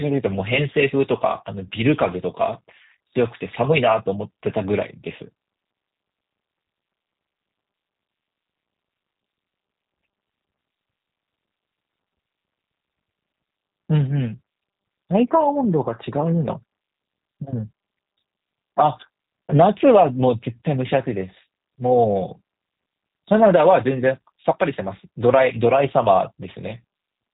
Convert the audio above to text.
かというともう偏西風とか、あのビル風とか強くて寒いなと思ってたぐらいです。うんうん。体感温度が違うのうん。あ、夏はもう絶対蒸し暑いです。もう、カナダは全然さっぱりしてます。ドライ、ドライサマーですね。